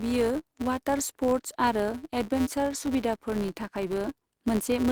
बेयो water sports आरो adventure सुबिदाफोरनि थाखायबो मोनसे